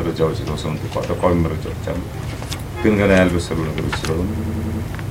መረጃዎች የተወሰኑ ተቋሚ መረጃዎች አሉ። ግን ገና ያልበሰሉ ነገሮች ስለሆኑ